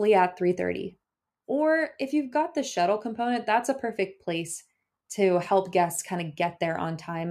at 3.30. Or if you've got the shuttle component, that's a perfect place to help guests kind of get there on time